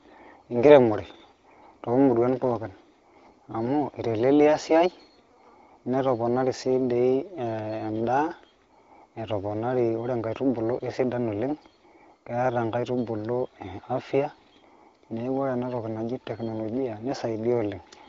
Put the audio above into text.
enkiremore tomuruan poookin amu etelelia esiai netoponari si di endaa etomori, ore nkaitubulu kaisidan oleng, keeta nkaitubulu afya neaku ore enatoki naji technologia nisaidia oleng